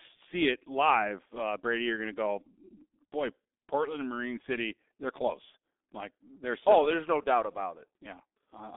see it live, uh, Brady, you're going to go, boy, Portland and Marine City, they're close. Like they're oh, similar. oh, there's no doubt about it. Yeah, uh,